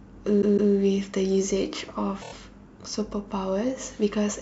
waste the usage of superpowers because